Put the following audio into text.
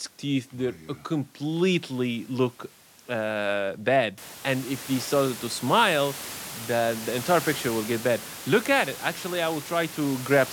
teeth they oh, yeah. completely look uh, bad, and if they started to smile, the, the entire picture will get bad. Look at it. Actually, I will try to grab